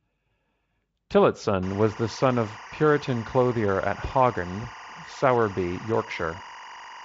Tillotson was the son of a Puritan clothier at Haughend, Sowerby, Yorkshire.